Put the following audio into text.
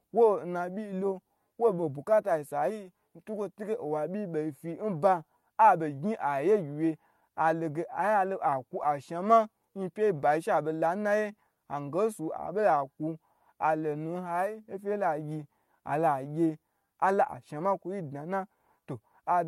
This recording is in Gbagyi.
wo nna ɓyi-i lo, wo ɓon bukatain sayi, n twakwo twuge owa ɓyi ɓo fyi n ba, a ɓo gnyi aye gyi wye aloge aye alo, akwu ashnama nyi pyei bayi, she aɓo la n naye, ange nsu aɓo lo a kwu, a lonu n hayi, ofye la gyi, alo a gye ala ashnama kwu yi dnana, to a